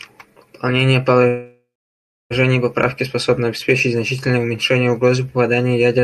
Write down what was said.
Выполнение положений Поправки способно обеспечить значительное уменьшение угрозы попадания